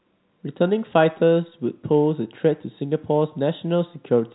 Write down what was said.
returning fighters would pose a threat to Singapore's national security